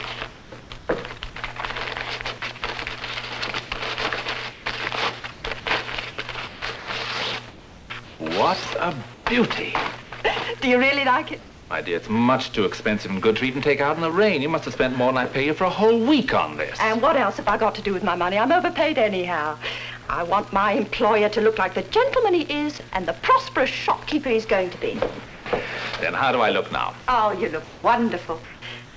It's much too expensive and good to even take out in the rain. You must have spent more than I pay you for a whole week on this. And what else have I got to do with my money? I'm overpaid anyhow. I want my employer to look like the gentleman he is and the prosperous shopkeeper he's going to be. Then how do I look now? Oh, you look wonderful.